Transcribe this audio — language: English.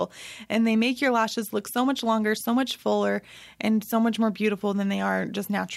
And they make your lashes look so much longer, so much fuller, and so much more beautiful than they are just naturally